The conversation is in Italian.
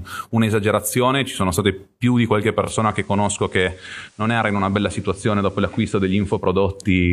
un'esagerazione, ci sono state più di qualche persona che conosco che non era in una bella situazione dopo l'acquisto degli infoprodotti,